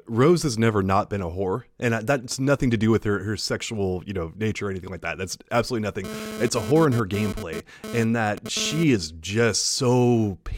Rose has never not been a whore and that's nothing to do with her her sexual you know nature or anything like that. That's absolutely nothing. It's a horror in her gameplay, and that she is just so